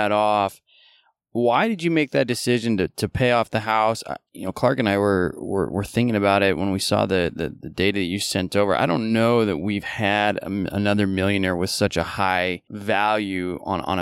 off. Why did you make that decision to, to pay off the house? I, you know, Clark and I were, were, were thinking about it when we saw the, the, the data you sent over. I don't know that we've had a, another millionaire with such a high value on, on a